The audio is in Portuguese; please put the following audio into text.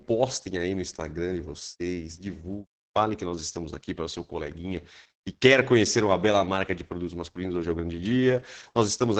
postem aí no Instagram de vocês, divulguem, falem que nós estamos aqui para o seu coleguinha que quer conhecer uma bela marca de produtos masculinos, hoje é o grande dia. Nós estamos